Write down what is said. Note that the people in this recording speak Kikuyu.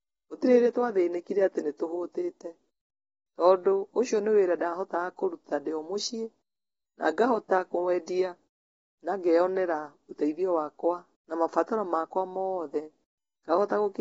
gũtirĩ hĩndĩ twathĩnĩkire atĩ nĩtũhũtĩte, tondũ, ũcio nĩ wĩra ndahotaga kúruta ndĩ o mũciĩ, na ngahota kwendia, na ngeyonera ũteithio wakwa, na mabataro makwa mothe, ngahota